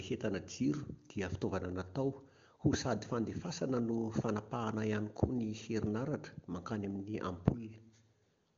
fandrehetana jiro dia fitaovana natao ho sady fandefasana no fanapahana ihany koa ny herinaratra mankany amin'ny ampola